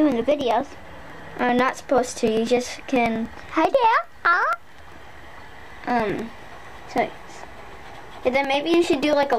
in the videos. I'm not supposed to, you just can... Hi there! Huh? Um, so... And then maybe you should do like a